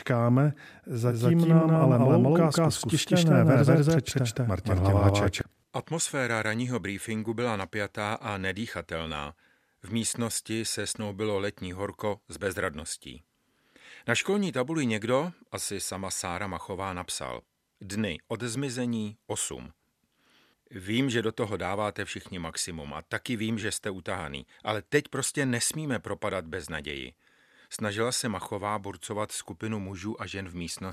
počkáme. Zatím nám ale malou ukázku z tištěné verze přečte Martin Hlaváček. Atmosféra ranního briefingu byla napjatá a nedýchatelná. V místnosti se snoubilo letní horko s bezradností. Na školní tabuli někdo, asi sama Sára Machová, napsal Dny od zmizení 8. Vím, že do toho dáváte všichni maximum a taky vím, že jste utahaný, ale teď prostě nesmíme propadat bez naději. Snažila se Machová burcovat skupinu mužů a žen v místnosti.